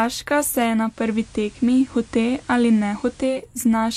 Hrvaška se je na prvi tekmi, hote ali nehote, znašla